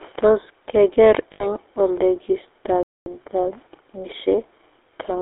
Tos keeger eng olekistaganishe